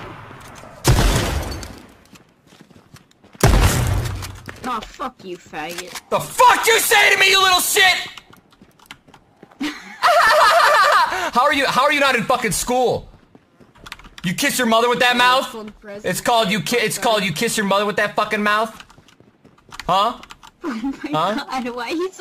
Fuck you, faggot. The fuck you say to me, you little shit! how are you? How are you not in fucking school? You kiss your mother with that mouth? It's called you. It's called you kiss your mother with that fucking mouth. Huh? Oh my huh? god, why are you so